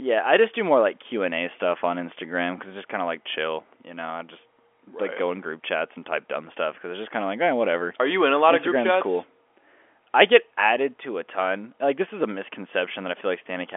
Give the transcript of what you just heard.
Yeah, I just do more like Q and A stuff on Instagram because it's just kind of like chill. You know, I just right. like go in group chats and type dumb stuff because it's just kind of like, eh, whatever. Are you in a lot Instagram's of group chats? Cool. I get added to a ton. Like this is a misconception that I feel like stan accounts